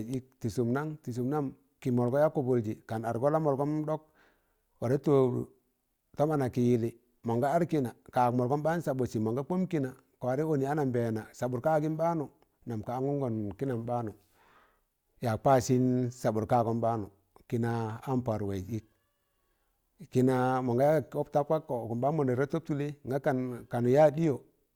1k, tị sụn nan? tị sụm nam kị mọlgọ ya kọbụljị kan adgọ lamọlgọm ɗọk ware tọọbdụ tọm ana kị yịlli,̣ mọn ga ad kịna ka ag mọlgọm baan sabụtsị, mọn ga kpọm kịna ka ware ọnị anambeena sabụt kaagịm baanụ nam ka anụn gọn kịnam baanụ yak paasịn sabụr kaagọm ɓaanụ, kịna an paar waịz ịk, kịna mọnga ya ga kob ta pakkọ ụkụm ɓaan mọn neg ta tọb tụleị nga kanụ ya ɗịyọ